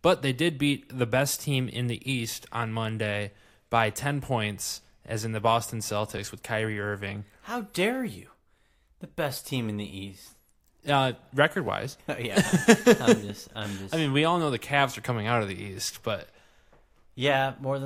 But they did beat the best team in the East on Monday by 10 points, as in the Boston Celtics with Kyrie Irving. How dare you? The best team in the East. Uh, record wise. Oh, yeah. I'm just, I'm just. I mean, we all know the Cavs are coming out of the East, but. Yeah, more than